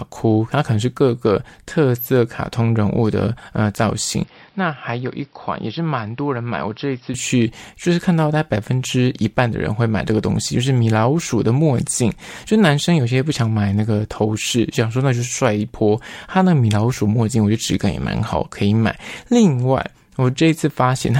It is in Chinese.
箍，它可能是各个特色卡通人物的呃造型。那还有一款也是蛮多人买，我这一次去就是看到大概百分之一半的人会买这个东西，就是米老鼠的墨镜。就男生有些不想买那个头饰，想说那就帅一波。他那米老鼠墨镜，我觉得质感也蛮好，可以买。另外。我这次发现他